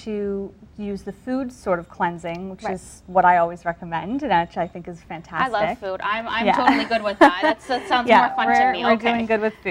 to use the food sort of cleansing, which right. is what I always recommend, and which I think is fantastic. I love food. I'm, I'm yeah. totally good with that. That's, that sounds yeah, more fun we're, to me. We're okay. doing good with